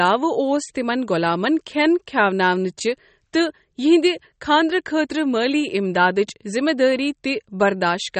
علاوٕ اوس تِمن غۄلامن کھٮ۪ن کھِٮ۪اناونٕچ تہٕ یِہنٛد خانٛدرٕ خٲطرٕ مٲلی امدادٕچ ذِمہِ دٲری تہِ برداشت